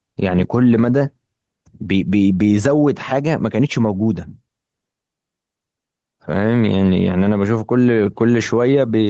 يعني كل مدى بي بي بيزود حاجة ما كانتش موجودة فاهم يعني يعني انا بشوفه كل كل شوية بي